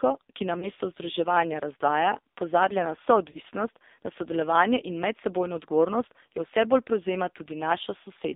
ki namesto združevanja razdvaja, pozablja na soodvisnost, na sodelovanje in medsebojno odgovornost, jo vse bolj prevzema tudi naša soseda.